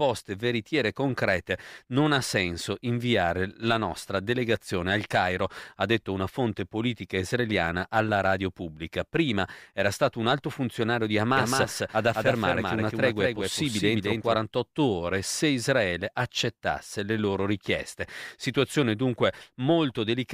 risposte veritiere concrete, non ha senso inviare la nostra delegazione al Cairo, ha detto una fonte politica israeliana alla radio pubblica. Prima era stato un alto funzionario di Hamas ad affermare che una tregua è possibile entro 48 ore se Israele accettasse le loro richieste. Situazione dunque molto